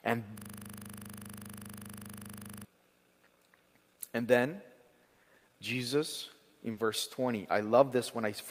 And And then Jesus in verse 20. I love this. When I